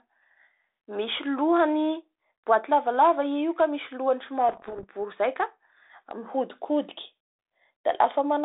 misy lohany- boite lavalava i io ka misy ohany somary boribory zay ka mihodikodiky da lafa